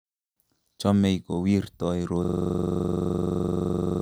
chomei kowirtoi